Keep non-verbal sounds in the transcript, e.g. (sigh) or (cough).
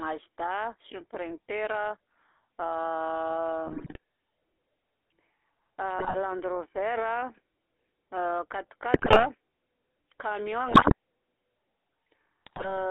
mazda, sprinter, (hesitation) land rover a, quat-quatre a, (hesitation) camion na